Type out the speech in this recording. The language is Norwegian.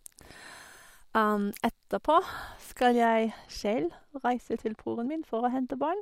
Etterpå skal jeg selv reise til broren min for å hente barn.